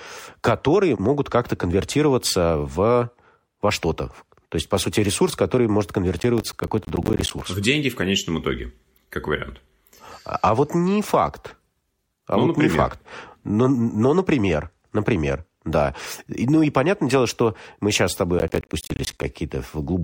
которые могут как-то конвертироваться в, во что-то. То есть, по сути, ресурс, который может конвертироваться в какой-то другой ресурс. В деньги в конечном итоге, как вариант. А, а вот не факт. А ну, вот например. не факт. Но, но, например, например, да. ну и понятное дело, что мы сейчас с тобой опять пустились в какие-то глубокие